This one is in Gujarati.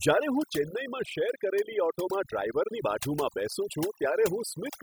જ્યારે હું ચેન્નઈમાં શેર કરેલી ઓટોમાં બેસીને ડ્રાઈવરની બાજુમાં બેસું છું ત્યારે હું સ્મિત